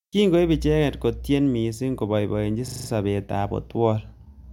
Kingoib icheket kotyen missing koboiboji sabet ab othuol.